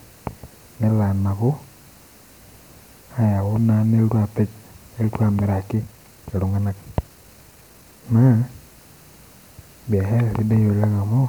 nelo anapu ayau na nelotu apej nelotu amiraki ltunganak naa biashara sidai amu